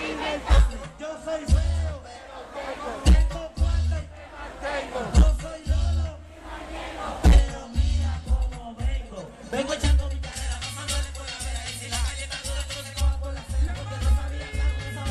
alimentame. Yo soy feo. Pero tengo. Tengo cuarto y tengo. Yo soy lolo. Pero mira cómo vengo. Vengo